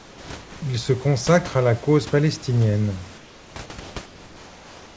Il se consacre à la cause palestinienne.